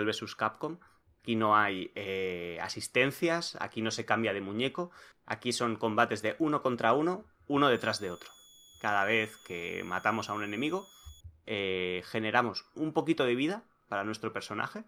vs. Capcom, aquí no hay eh, asistencias, aquí no se cambia de muñeco, aquí son combates de 1 contra 1 uno detrás de otro. Cada vez que matamos a un enemigo, eh, generamos un poquito de vida para nuestro personaje